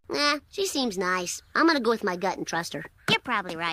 Nah, she seems nice. I'm gonna go with my gut and trust her. You're probably right.